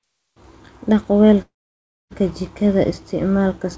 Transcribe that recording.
Dhaq weelka jikada isticmaal